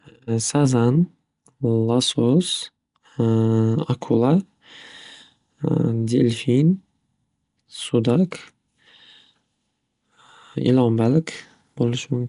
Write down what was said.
Sazan, lasos akula, delfin, sudak, ilon baliq bo'lishi